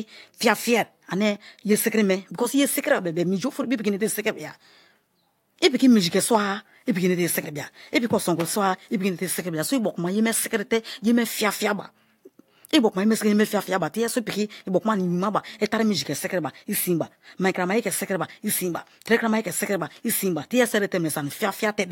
fia-fia ane yesikiri me because iye sikiri bebe-e minji ofori be i̱ pikj ine te sikiri bia ipiki minji ke suwa ipiki ine te̱ ye sikiri bia i piki oson ke suwa i piki inete ye sikiri bia so̱ i ibiokuma ye me sikiri te ye me fiafia ba iyeriso ipiki ibiokuma ani iwimaba i tari minji ke sikiriba i̱ sinba mi kramaye ke sikiriba i̱ sinba tre kramaye ke sikiriba i sinba te iyeriso erite mine ani fia-fia te